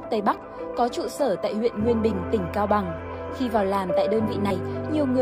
Tây Bắc có trụ sở tại huyện Nguyên Bình, tỉnh Cao Bằng, khi vào làm tại đơn vị này, nhiều người